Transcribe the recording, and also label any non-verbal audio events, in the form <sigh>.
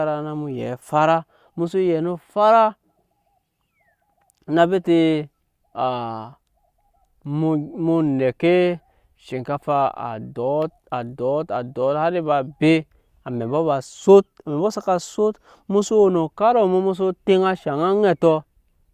na mu yɛn fara mu so yɛn o fara na bete <hesitation> mu nɛke shinkafa a dɔt a dɔt har a ba be amɛ mbɔ sot amɛ mbɔ saka sot mu soko we no okarot mu mu so teŋa shaŋ aŋɛtɔ